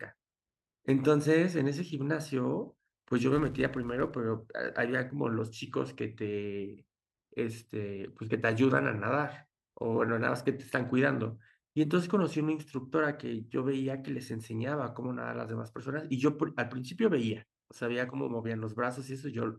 Entonces, en ese gimnasio, pues yo me metía primero, pero a- había como los chicos que te, este, pues que te ayudan a nadar, o bueno, nada más que te están cuidando. Y entonces conocí una instructora que yo veía que les enseñaba cómo nadar a las demás personas, y yo pr- al principio veía, o sea, veía cómo movían los brazos y eso, yo